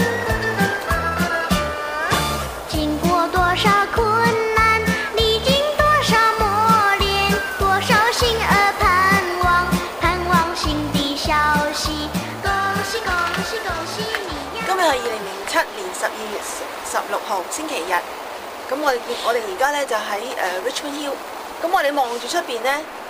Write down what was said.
经过多少困难，历经多少磨练，多少心儿盼望，盼望新的消息。恭喜恭喜恭喜你！呀！今日系二零零七年十二月十六号，星期日。咁我哋我哋而家咧就喺誒 Richmond Hill。咁我哋望住出邊咧，